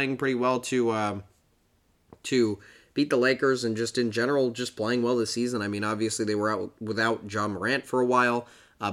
pretty well to uh, to beat the Lakers, and just in general, just playing well this season. I mean, obviously they were out without Ja Morant for a while. Uh,